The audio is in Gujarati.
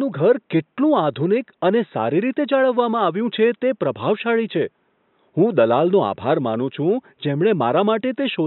ઘર કેટલું આધુનિક અને સારી રીતે જાળવવામાં આવ્યું છે, તે પ્રભાવશાળી છે! હું દલાલનો આભાર માનું છું, જેમણે મારા માટે તે